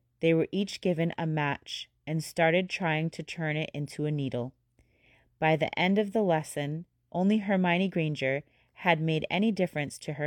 they were each given a match and started trying to turn it into a needle. By the end of the lesson, only Hermione Granger had made any difference to her